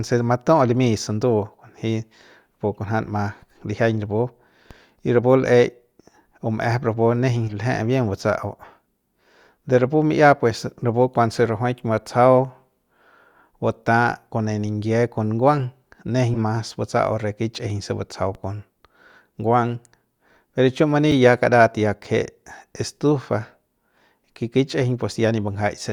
kuanse matu'u limi sundu njei o kunjanma lijiañ rapu y rapu l'eik bum'ejep rapu nejeiñ lje'e bien butsa'au de rapu mi'ia pues rapu kuanse rajuik mbutsajau buta kon ne niyie kon nguang nejeiñ mas butsa'au re kich'ijiñ se batsajau kon nguang chiu mani ya karat ya kje'e estufa ke kich'ijiñ pues ya nip mbanjaik se